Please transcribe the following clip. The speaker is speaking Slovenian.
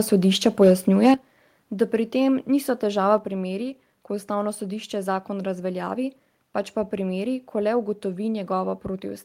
sodišča pojasnjuje, da pri tem niso težava primeri, ko ustavno sodišče zakon razveljavi, pač pa primeri, ko le ugotovi njegovo